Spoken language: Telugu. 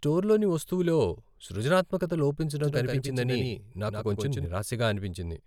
స్టోర్లోని వస్తువులో సృజనాత్మకత లోపించడం కనిపించిందని నాకు కొంచెం నిరాశగా అనిపించింది.